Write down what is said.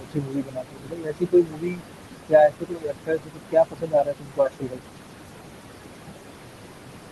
हैं अच्छी मूवी बनाते हैं तो भाई ऐसी कोई मूवी या ऐसे कोई एक्टर्स मतलब क्या पसंद आ रहा है तुमको आजकल भाई